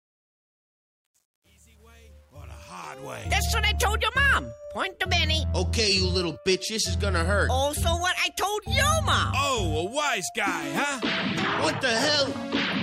of. We could do this the easy way or the hard way. That's what I told your mom. Point to Benny. Okay, you little bitch, this is gonna hurt. Also, what I told your mom. Oh, a wise guy, huh? What the hell?